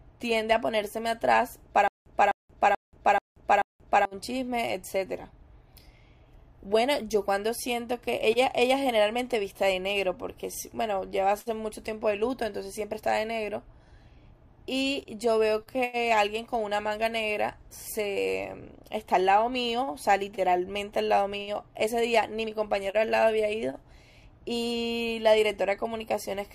tiende a ponérseme atrás para algún chisme, etcétera. Bueno, yo cuando siento que ella, ella generalmente viste de negro, porque bueno, lleva hace mucho tiempo de luto, entonces siempre está de negro. Y yo veo que alguien con una manga negra se está al lado mío, o sea, literalmente al lado mío. Ese día ni mi compañero al lado había ido, y la directora de comunicaciones que